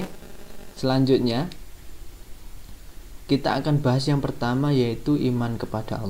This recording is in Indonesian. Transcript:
Selanjutnya kita akan bahas yang pertama yaitu iman kepada